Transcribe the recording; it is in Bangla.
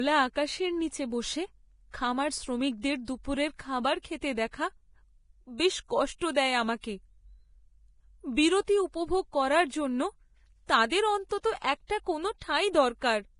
আকাশের নীচে বসে খামার শ্রমিকদের দুপুরের খাবার খেতে দেখা বেশ কষ্ট দেয় আমাকে। বিরতি উপভোগ করার জন্য তাদের অন্তত একটা কোনও ঠাঁই দরকার।